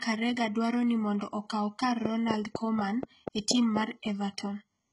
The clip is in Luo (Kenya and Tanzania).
Carragher dwaro ni mondo okaw kar Ronald Koeman e tim mar Everton